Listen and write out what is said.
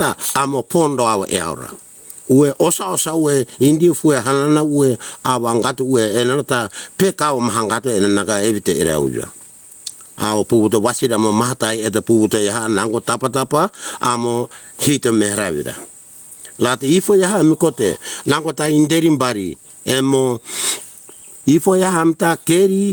amo pondo awo eora uwe osa - osa uwe indi fue hanana uwe awo angato uwe enanata pekawo mahangato enanaga evite era uja awo puvuto wasiri amo mahata ai heto puvuto eha nango tapa - tapa amo hito mera evira rate ifoi ami kote nangota inderi bari emo ifoi amta keri